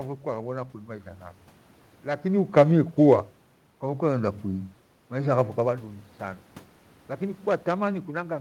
n kwaghabhina ku nimaisha thana, lakini ukamiekuwa ukwaghende kwii, maisha ghapfwo ghabha duni sana. Lakini mkwatamani sana